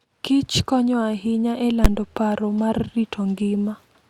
Kich konyo ahinya e lando paro mar rito ngima.